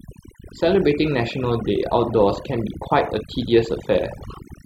celebrating National Day outdoors can be quite a tedious affair